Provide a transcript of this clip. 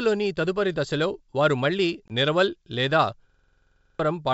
పాటలోని తదుపరి దశలో, వారు మళ్ళీ నిరవల్ లేదా కల్పనస్వరం